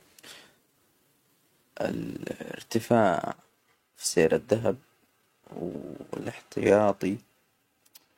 الارتفاع في سعر الذهب و الاحتياطي